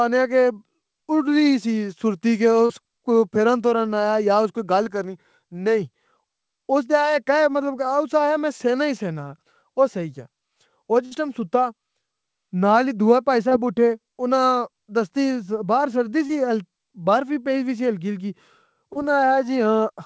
آخنے آں کہ اڑنی سی سرطی کے اس پھرن تورن آیا یا اس کوئی گل کرنی، نہیں، اس نے آخیا کہ مطلب اُس اخیا میں سینا ہی سینا، او سوئ گیا، او جس ٹائم سُتا، نال ہی دوے پائی صاحب اٹھے، اناں دستی باہر سردی سی، برف وی پئ وی سی ہلکی ہلکی، اناں آخیا جی ہاں،